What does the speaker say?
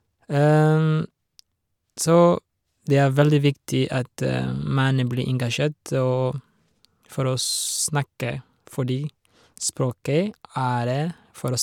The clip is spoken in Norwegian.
Så det er veldig viktig at man blir engasjert å for å snakke, fordi språket er for å